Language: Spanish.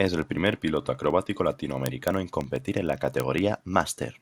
Es el primer piloto acrobático latinoamericano en competir en la categoría Master.